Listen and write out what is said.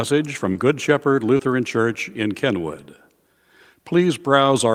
message from Good Shepherd Lutheran Church in Kenwood. Please browse our